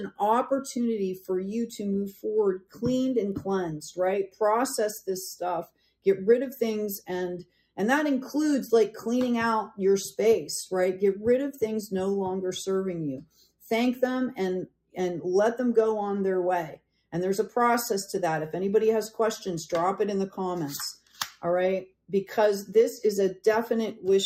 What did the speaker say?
an opportunity for you to move forward cleaned and cleansed, right? Process this stuff, get rid of things and and that includes like cleaning out your space, right? Get rid of things no longer serving you. Thank them and and let them go on their way. And there's a process to that. If anybody has questions, drop it in the comments all right? Because this is a definite wish